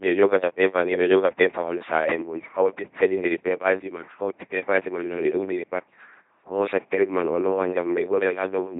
jye jogata paper nido joga paper onsa e mojo how to fade in niri paper jiman how to paper jiman on niru niri but also clip man ono wan jam niri gotel hado